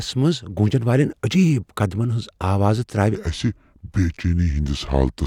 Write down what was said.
منز گوُنجن والین عجیب قدمن ہنزِ آوازِ تر٘ٲوِ اسہِ بے٘ چینی ہندِس حالتس